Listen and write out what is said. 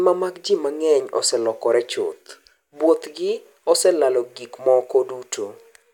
mag ji mang'eny oselokore chuth, buothgi oselalo gikmoko duto."""